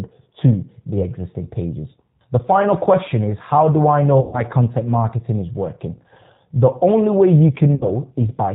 to the existing pages. The final question is how do I know content marketing is working? The only way you can know is by